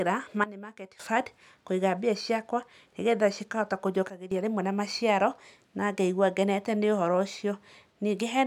money market fund kũiga mbia ciakwa nĩgetha cikahota kũnjokagĩria rĩmwe na maciaro, na ngaigua ngenete nĩ ũhoro ũcio. Ningĩ hena